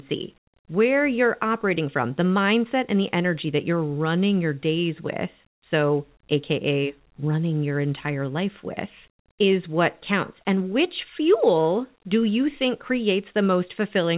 Where you're operating from, the mindset and the energy that you're running your days with, so AKA running your entire life with, is what counts. And which fuel do you think creates the most fulfilling